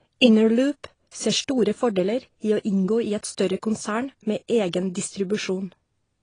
Innerloop ser store fordeler i å inngå i et større konsern med egen distribusjon.